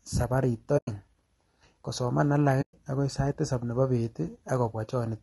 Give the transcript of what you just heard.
sabariit oeng' .Kosaman alak akoi sai tisap nebo beet ak kobwa chonitet,